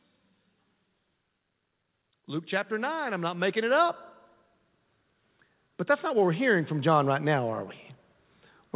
Luke chapter 9, I'm not making it up. But that's not what we're hearing from John right now, are we?